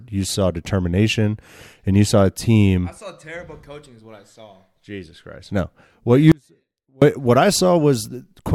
you saw determination, and you saw a team. I saw terrible coaching is what I saw. Jesus Christ. No. What you what what I saw was